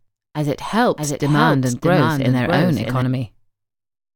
as it helped demand and growth in their own economy.